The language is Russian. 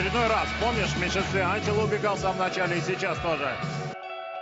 очередной раз. Помнишь, в меньшинстве Антил убегал в самом начале и сейчас тоже.